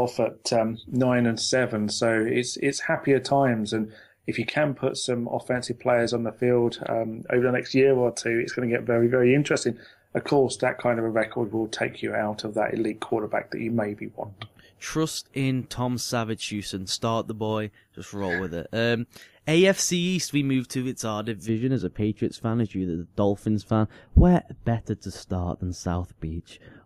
at um, nine and seven. So it's it's happier times, and if you can put some offensive players on the field um, over the next year or two, it's going to get very very interesting. Of course, that kind of a record will take you out of that elite quarterback that you maybe want. Trust in Tom Savage Houston. Start the boy. Just roll with it. Um, AFC East, we move to it's our division as a Patriots fan, as you the Dolphins fan. Where better to start than South Beach